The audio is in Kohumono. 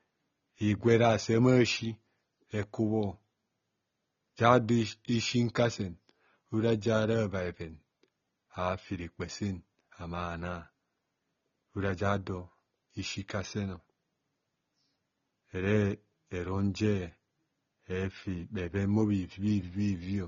higwa erasi masi. Ja ado esikasen ora ja bhaven bhe fubho nzia arong